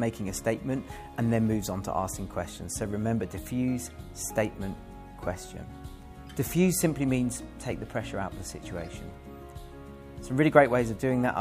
making a statement and then moves on to asking questions. So remember, diffuse, statement, question. Diffuse simply means take the pressure out of the situation. Some really great ways of doing that